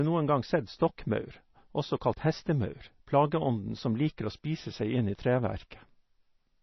du noen gang sett stokkmaur, også kalt hestemaur, plageånden som liker å spise seg inn i treverket?